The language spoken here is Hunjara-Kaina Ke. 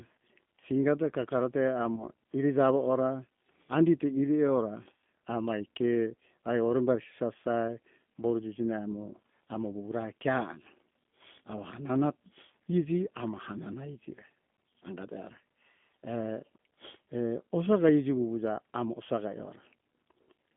singa ta kakara te amo iri jawo ora andi tigiri eora amai ke ai orem bari sasai pore juju namo amo wuwu rai kea awa hanta iji ama hananai iji ra anga teora err err ozaga iji wuwuja amo osaga ora